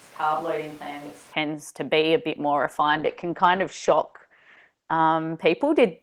carb loading plan, which tends to be a bit more refined, it can kind of shock um, people. Did,